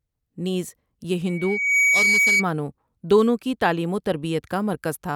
نیز یہ ہندو اور مسلمانوں دونوں کی تعلیم وتربیت کا مرکز تھا